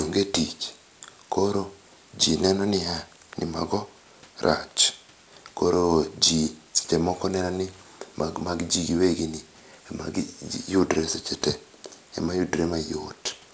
onge e tich koro ji neno ya ni mago rach. Koro ji seche moko neno ni mag ji giwegi ni ema yudre seche te, ema yudre mayot.